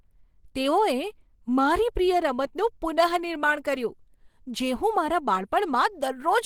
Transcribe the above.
તેઓએ મારી પ્રિય રમતનું પુનઃનિર્માણ કર્યું, જે હું મારા બાળપણમાં દરરોજ